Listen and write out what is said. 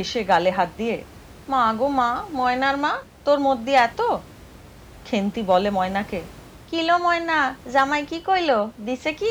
হেসে গালে হাত দিয়ে মা গো মা ময়নার মা তোর মধ্যে এত খেন্তি বলে ময়নাকে কিলো ময়না জামাই কি কইল দিছে কি